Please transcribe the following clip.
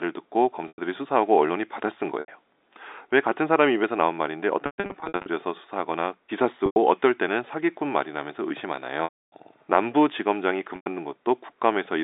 듣고 검사들이 수사하고 언론이 받아 쓴 거예요. 왜 같은 사람 입에서 나온 말인데 어떨 때는 받아들여서 수사하거나 기사 쓰고 어떨 때는 사기꾼 말이라면서 의심하나요? 남부 지검장이 그만둔 것도 국감에서